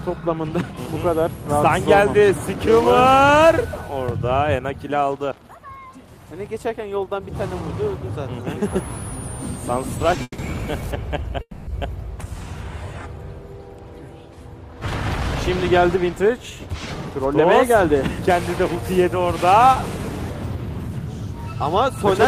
toplamında bu kadar San rahatsız geldi. olmamış. Orada Ena kill aldı. Hani geçerken yoldan bir tane vurdu öldü zaten. Sunstrike. Şimdi geldi Vintage. Trollemeye Dost. geldi. Kendi de hook'u yedi orada. Ama Soner